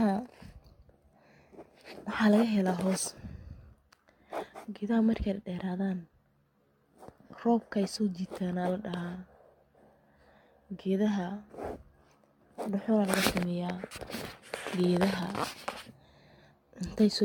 waxa lagahela hoos, gedaha markey daderadan robka ayey sojitan aya ladaha. Gedaha dhuxul aya lagasameya oo hoos ayey